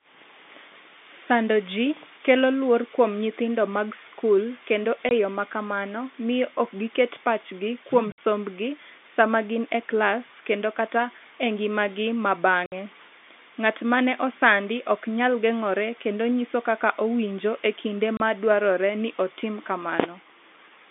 sando ji kelo luor kuom nyithindo mag skul kendo yo ma kamano miyo ok giket pachgi kuom sombgi sama gin e klas kendo kata e ngimagi ma bang'e Ng’at mane osandi ok nyal geng’ore kendo nyiso kaka owinjo e kinde ma dwarore ni otim kamano.